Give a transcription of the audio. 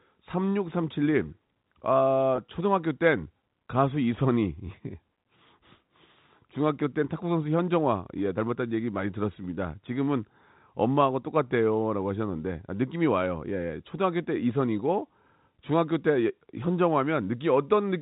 3637님. 아, 초등학교 땐 가수 이선희. 중학교 땐 탁구선수 현정화. 예, 닮았다는 얘기 많이 들었습니다. 지금은 엄마하고 똑같대요. 라고 하셨는데, 아, 느낌이 와요. 예, 예. 초등학교 때 이선이고, 중학교 때 예, 현정화면 느낌 어떤